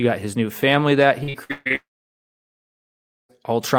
you got his new family that he created, Ultron's